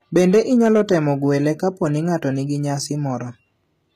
Bende inyalo time gwelo ka poni ng'ato ni gi nyasi moro.